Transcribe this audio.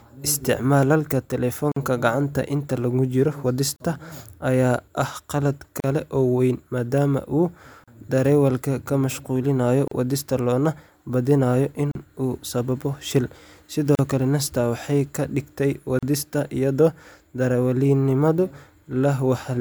Isticmaalka taleefanka gacanta inta lagu jiro wadista ayaa ah qalad kale oo weyn, maadaama uu darawalka ka mashquulinayo wadista loona badinayo in uu sababo shil. Sidoo kale, NTSAda waxay ka digtaa wadista iyadoo darawalnimadu la